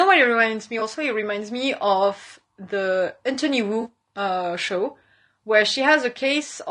know what it reminds me also? It reminds me of the Attorney Woo uh, show, where she has a case